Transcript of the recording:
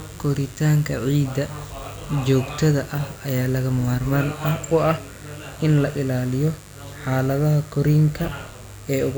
Koritaanka ciidda joogtada ah ayaa lagama maarmaan u ah in la ilaaliyo xaaladaha korriinka ee ugu